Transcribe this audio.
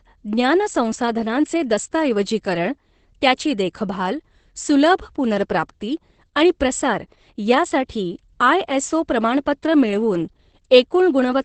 ज्ञान संसाधनांचे दस्तऐवजीकरण, त्याची देखभाल, सुलभ पुनर्प्राप्ती आणि प्रसार यासाठी आयएसओ प्रमाणपत्र मिळवून एकूण गुणवत्ता